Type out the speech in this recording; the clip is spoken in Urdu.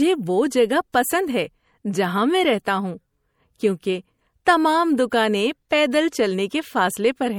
وہ جگہ پسند ہے جہاں میں رہتا ہوں کیونکہ تمام دکانیں پیدل چلنے کے فاصلے پر